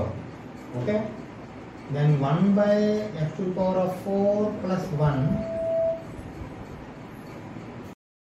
okay then one by x to the power of four plus one.